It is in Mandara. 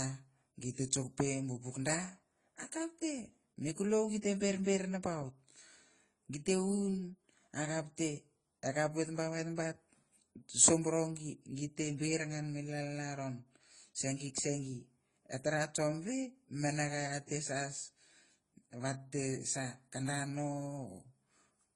akapte berber nambaut akapte git eun akapte akap vit ba somborgi git per ngan mi lalron shengi keshengi etara chombe mene kai ate sas va ta kandane